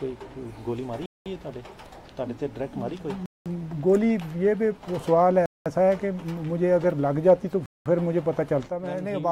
गोली ये भी सवाल ऐसा है कि मुझे अगर लग जाती तो फिर मुझे पता चलता मैंने आवाज़